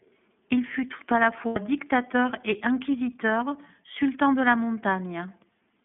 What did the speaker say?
Il fut tout à la fois dictateur et inquisiteur, sultan de la montagne.